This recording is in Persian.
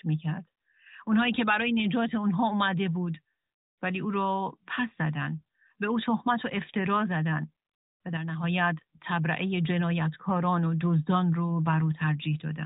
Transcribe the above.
میکرد. اونهایی که برای نجات اونها اومده بود ولی او رو پس زدن. به او تهمت و افترا زدن. و در نهایت تبرعه جنایتکاران و دزدان رو بر او ترجیح دادن